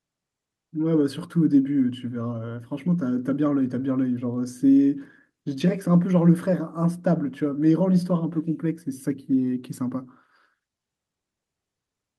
Ouais, bah surtout au début, tu verras. euh, franchement, t'as, t'as bien l'œil, t'as bien l'œil. Genre, c'est. Je dirais que c'est un peu genre le frère instable, tu vois, mais il rend l'histoire un peu complexe et c'est ça qui est, qui est sympa.